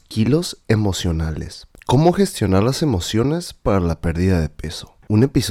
kilos emocionales, cómo gestionar las emociones para la pérdida de peso, un episodio